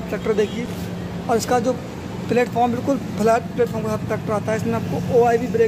आप ट्रैक्टर देखिए और इसका जो प्लेटफॉर्म बिल्कुल फ्लैट प्लेटफॉर्म के साथ ट्रैक्टर आता है इसमें आपको ओ भी ब्रेक